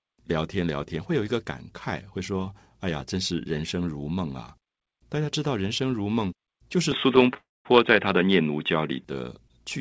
聊天聊天，会有一个感慨，会说：“哎呀，真是人生如梦啊！”大家知道“人生如梦”就是苏东坡在他的《念奴娇》里的句